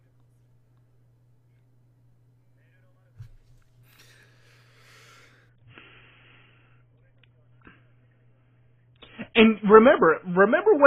And remember, remember what